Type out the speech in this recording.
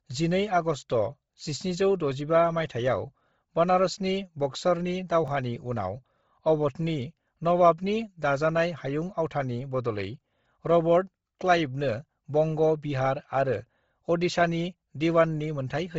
12 August' 1765 माइथायाव बनारसनि बक्सरनि दावहानि उनाव अवधनि नावावनि दाजाबनाय हायुं आवथानि बद'लै रबर्ट क्लाइवनो बंग', बिहार आरो अडिशानि दीवाननि मोनथाय